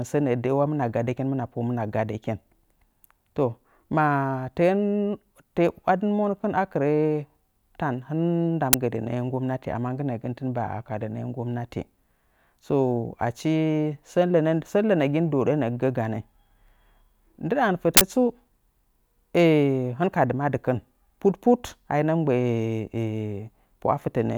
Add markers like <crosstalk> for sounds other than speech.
səə nə'ə də'ə hɨmɨna gadəkin hɨmɨna po'əꞌə hɨmɨna gadəkin. To ma ɨəən tə'ə wadɨn mokɨn a kɨrə tan hɨn mɨ nda mɨ gə lənə nggomnati amma nggɨ nə'əgən tɨn ba ka gə lənə nggomnati. so achi <unintelligible> sən lənəgin nə'ə dɨga hoɗa gəgə ganə. Ndɨɗangən fətə tsu, <hesitation> hɨn ka dɨmadɨkɨn put put a hinə mɨ mgbə'ə pu'a fɨtə